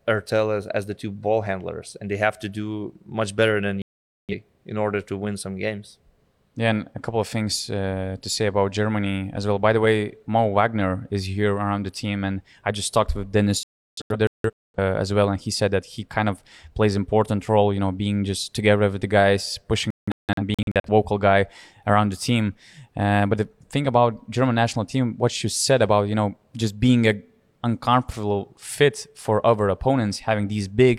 Heurtel as, as the two ball handlers. And they have to do much better than in order to win some games. Yeah, and a couple of things uh, to say about Germany as well. By the way, Mo Wagner is here around the team, and I just talked with Dennis Schroeder uh, as well, and he said that he kind of plays important role, you know, being just together with the guys, pushing them, and being that vocal guy around the team. Uh, but the thing about German national team, what you said about you know just being a uncomfortable fit for our opponents, having these bigs,